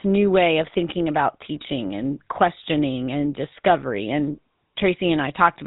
new way of thinking about teaching and questioning and discovery and Tracy and I talked